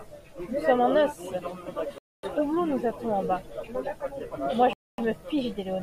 Nous sommes en noce, Trublot nous attend en bas … Moi, je me fiche d'Éléonore.